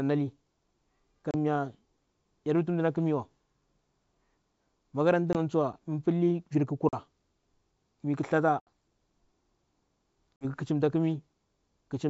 ɗali; makarantu ngi tsuwa mi mda pilli virkhi kura mi tshata miki kichinta kmi